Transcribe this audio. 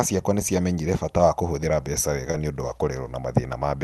ciakwa nĩ ciamenyire bata wa kũhũthĩra mbeca wega nĩ ũndũ wa kũrerũo na mathĩna ma